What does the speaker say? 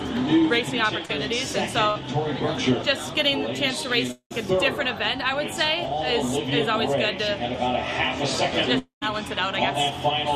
racing opportunities and so just getting the chance to race a different event I would say is, is always good to just balance it out I guess.